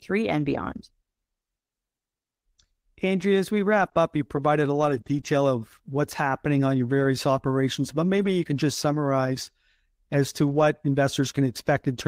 and beyond. Andrea, as we wrap up, you provided a lot of detail of what's happening on your various operations, but maybe you can just summarize as to what investors can expect in